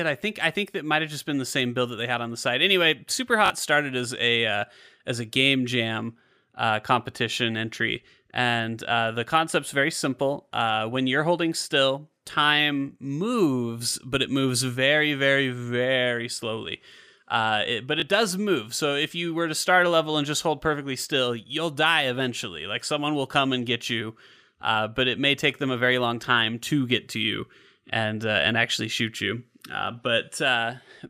I think I think that might have just been the same build that they had on the site. Anyway, Super Hot started as a uh, as a game jam uh, competition entry, and uh, the concept's very simple. Uh, when you're holding still, time moves, but it moves very, very, very slowly. Uh, it, but it does move. So if you were to start a level and just hold perfectly still, you'll die eventually. Like someone will come and get you, uh, but it may take them a very long time to get to you and uh, and actually shoot you. Uh, but uh,